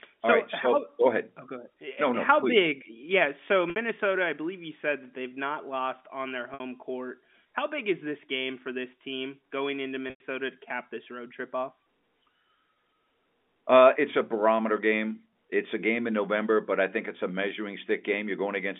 So, All right, so how, go ahead. Oh, go ahead. No, no, how please. big? Yeah, so Minnesota, I believe you said that they've not lost on their home court. How big is this game for this team going into Minnesota to cap this road trip off? Uh, it's a barometer game. It's a game in November, but I think it's a measuring stick game. You're going against